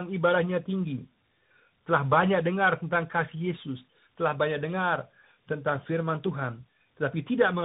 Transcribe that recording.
ibadahnya tinggi. Telah banyak dengar tentang kasih Yesus, telah banyak dengar tentang firman Tuhan, tetapi tidak